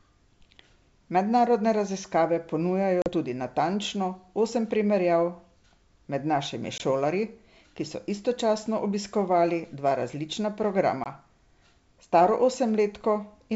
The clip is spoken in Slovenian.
Mednarodne raziskave ponujajo tudi natančno osem primerjav med našimi šolarji, ki so istočasno obiskovali dva različna programa, staro osemletko